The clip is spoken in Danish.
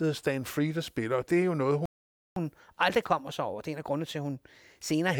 der hedder Stan Free, der spiller, og det er jo noget, hun aldrig kommer sig over. Det er en af grundene til, at hun senere hen